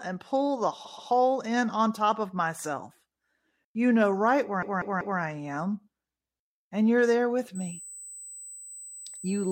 and pull the hole in on top of myself, you know right where I am and you're there with me. You